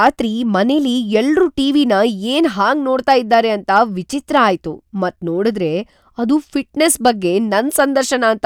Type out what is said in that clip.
ರಾತ್ರಿ ಮನೇಲಿ ಎಲ್ರೂ ಟಿವಿನ ಏನ್ ಹಾಗ್ ನೋಡ್ತಾ ಇದ್ದಾರೆ ಅಂತ ವಿಚಿತ್ರ ಆಯ್ತು ಮತ್ ನೋಡುದ್ರೆ ಅದು ಫಿಟ್ನೆಸ್ ಬಗ್ಗೆ ನನ್ ಸಂದರ್ಶನ ಅಂತ